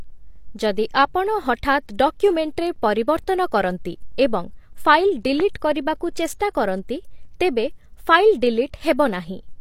ଯଦି ଆପଣ ହଠାତ୍ ଡକ୍ୟୁମେଣ୍ଟରେ ପରିବର୍ତ୍ତନ କରନ୍ତି ଏବଂ ଫାଇଲ୍ ଡିଲିଟ୍ କରିବାକୁ ଚେଷ୍ଟା କରନ୍ତି, ତେବେ ଫାଇଲ୍ ଡିଲିଟ୍ ହେବ ନାହିଁ ।